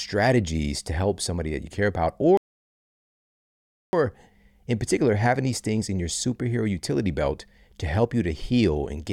strategies to help somebody that you care about, or in particular, having these things in your superhero utility belt to help you to heal and